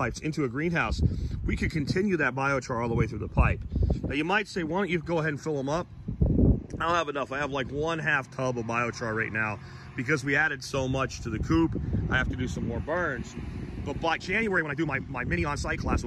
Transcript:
pipes into a greenhouse, we could continue that biochar all the way through the pipe. Now you might say, why don't you go ahead and fill them up? I don't have enough. I have like one half tub of biochar right now because we added so much to the coop. I have to do some more burns. But by January, when I do my, my mini on-site class, it'll